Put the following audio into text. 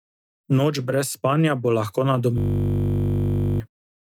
Noč brez spanja bo lahko nadomestila